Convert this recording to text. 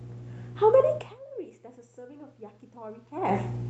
how many calories does a serving of Yakitori have